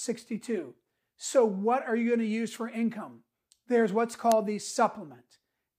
62. So, what are you going to use for income? There's what's called the supplement.